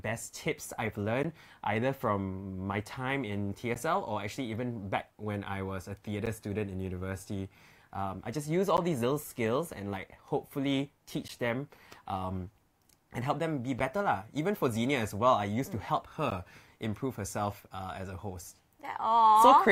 best tips I've learned either from my time in TSL or actually even back when I was a theater student in university. Um, I just use all these little skills and like hopefully teach them um, and help them be better lah. Even for Xenia as well, I used to mm. help her improve herself uh, as a host. Aww. So